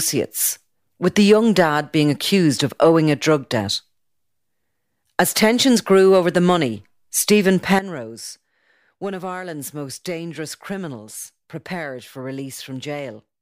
associates, with the young dad being accused of owing a drug debt. As tensions grew over the money, Stephen Penrose, one of Ireland's most dangerous criminals, prepared for release from jail.